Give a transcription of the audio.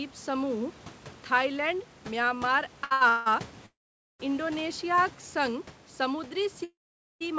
समूह Thailand, Myanmar आ इन्डोनेशियाक सङ्ग समुद्री सीमा